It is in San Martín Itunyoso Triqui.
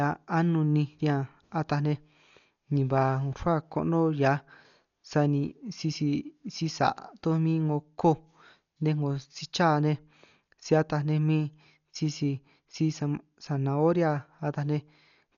hiaj anún ninj riñan ataj nej ni ba rruhuaj kono'ó hiaj sani sisi sisa' toj min 'ngo koj, nej 'ngo si-cha nej si ataj nej min sisi sisi sanahoria ataj nej